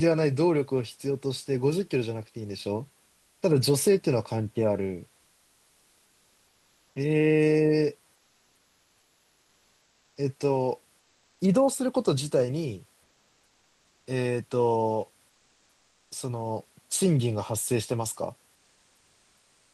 ではない動力を必要として50キロじゃなくていいんでしょただ女性っていうのは関係ある。えー、えっと、移動すること自体に、えーっと、その、賃金が発生してますか